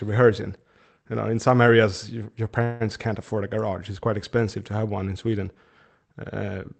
rehearse in. You know, in some areas, your, your parents can't afford a garage. It's quite expensive to have one in Sweden. Uh,